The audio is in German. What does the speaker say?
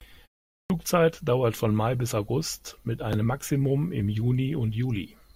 Flugzeit dauert von Mai bis August, mit einem Maximum im Juni und Juli.